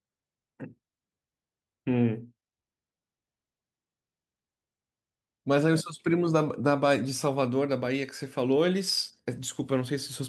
Hum. Mas aí os seus primos da, da, Ba- de Salvador, da Bahia que você falou, eles. eh, Desculpa, eu não sei se seus